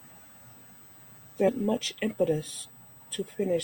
There much impetus to finish